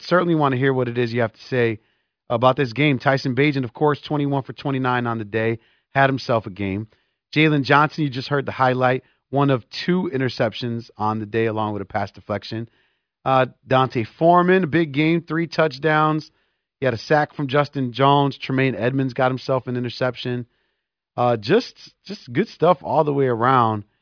certainly want to hear what it is you have to say about this game. Tyson Bagent, of course, twenty one for twenty nine on the day, had himself a game. Jaylon Johnson, you just heard the highlight, one of two interceptions on the day, along with a pass deflection. Uh, D'Onta Foreman, big game, three touchdowns. He had a sack from Justin Jones. Tremaine Edmunds got himself an interception. Uh, just just good stuff all the way around,